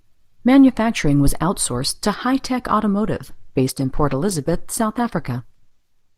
Manufacturing was outsourced to Hi-Tech Automotive, based in Port Elizabeth, South Africa.